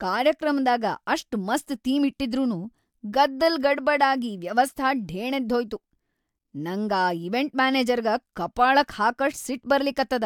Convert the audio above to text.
ಕಾರ್ಯಕ್ರಮದಾಗ ಅಷ್ಟ್‌ ಮಸ್ತ್ ಥೀಮ್‌ ಇಟ್ಟಿದ್ರನೂ ಗದ್ದಲ್‌ ಗಡಬಡ್‌ ಆಗಿ ವ್ಯವಸ್ಥಾ ಢೇಣೆದ್ಹೋಯ್ತು, ನಂಗ ಆ ಈವೆಂಟ್‌ ಮ್ಯಾನೆಜರ್‌ಗ ಕಪಾಳಕ್ಕ ಹಾಕಷ್ಟ್‌ ಸಿಟ್ಟ್‌ ಬರ್ಲಿಕತ್ತದ.